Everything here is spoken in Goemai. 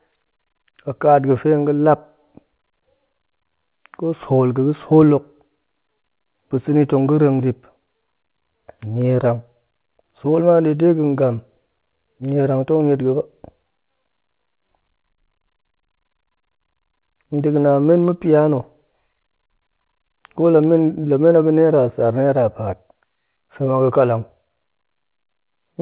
a ƙaat ga̱fe nga̱ lap ƙo sool, ga̱ ga̱ sool hok, pa̱ sa̱ ni, tong ga̱ reng dip, nierang, sool na nɗe de ga̱n ngam, nierang tong niet ga̱ ba, nita̱ ga̱ na men ma̱ pia na̱, ko la men la men a ga̱ naira sar, naira paat, sem a ga̱ ƙalang,